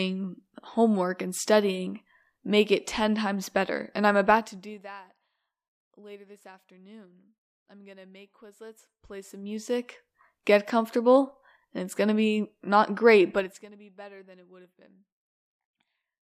homework and studying make it 10 times better. And I'm about to do that later this afternoon. I'm going to make Quizlets, play some music, get comfortable, and it's going to be not great, but it's going to be better than it would have been.